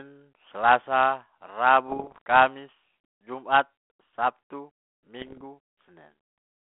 Senen, selasa, rabu, kamis, jum'at, sabtu, minggu, senen.